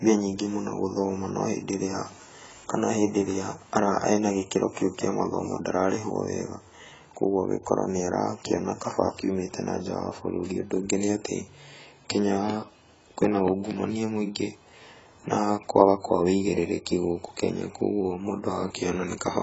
mbia nyingĩ mũno gũthoma, no hĩndĩ ĩrĩa ena gĩkĩro kĩu kĩa mathomo ndararĩhwo wega. Kogwo ũgagĩkora nĩ arakĩona kaba akiumĩte na nja wa bũrũri. Ũndũ ũngĩ nĩ atĩ Kenya kwĩna ungumania mũingĩ, na kwaga kwa ũigĩrĩrĩki gũkũ Kenya, kogwo mũndũ agakĩona nĩ kaba